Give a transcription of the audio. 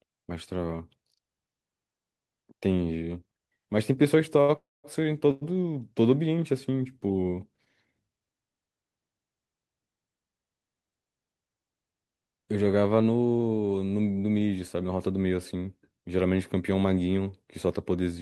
mas tra- entendi. Mas tem pessoas tóxicas em todo, todo ambiente, assim, tipo. Eu jogava no, no, no mid, sabe? Na rota do meio, assim. Geralmente campeão maguinho, que solta poderzinho.